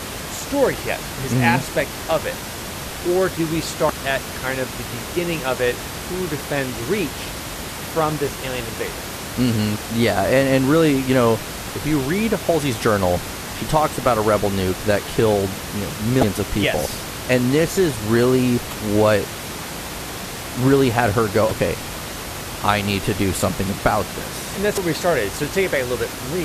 story. Yes, his mm-hmm. aspect of it, or do we start at kind of the beginning of it? Who defends Reach from this alien invader? Mm-hmm. Yeah, and and really, you know, if you read Halsey's journal, she talks about a rebel nuke that killed you know millions of people, yes. and this is really what really had her go, okay, I need to do something about this. And that's where we started. So to take it back a little bit from Reach,